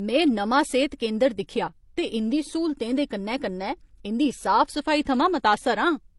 में नमां सेह्त केंदर दिक्खेआ ते इं'दी स्हूलतें दे कन्नै कन्नै इं'दी साफ सफाई थमां मतासर हा।